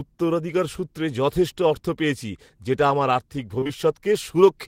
উত্তরাধিকার সূত্রে যথেষ্ট অর্থ পেয়েছি যেটা আমার আর্থিক ভবিষ্যৎকে সুরক্ষিত